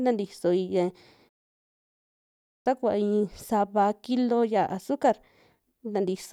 tantisoi ya takuva i'in sava kilo ya azucar tantisoi